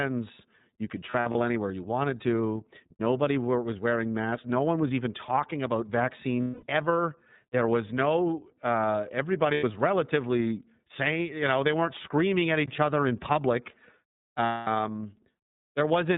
friends. You could travel anywhere you wanted to. Nobody was wearing masks. No one was even talking about vaccines ever. There was no, uh, everybody was relatively saying, you know, they weren't screaming at each other in public. Um, there wasn't